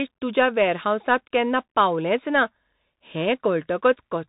तुज्या वेअरहावसांत केन्ना पावंलेंचना हें कळटकच